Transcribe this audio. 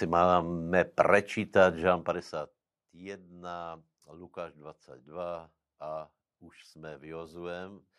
máme prečítat Žán 51, Lukáš 22 a už jsme v Jozuem,